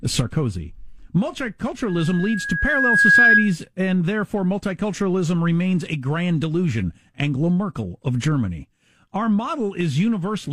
Sarkozy. Multiculturalism leads to parallel societies, and therefore multiculturalism remains a grand delusion. Angela Merkel of Germany. Our model is universalist,